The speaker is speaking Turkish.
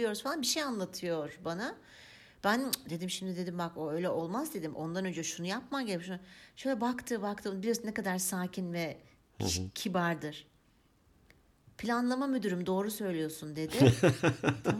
falan bir şey anlatıyor bana. Ben dedim şimdi dedim bak o öyle olmaz dedim. Ondan önce şunu yapman gerek. Şunu. Şöyle baktı baktı biliyorsun ne kadar sakin ve hı hı. kibardır. Planlama müdürüm doğru söylüyorsun dedi. tamam.